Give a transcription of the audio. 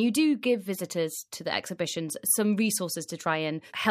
you do give visitors to the exhibitions some resources to try and help